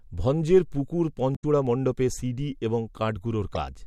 ভঞ্জের পুকুর পঞ্চচূড়া মণ্ডপে সি ডি এবং কাঠগুঁড়োর কাজ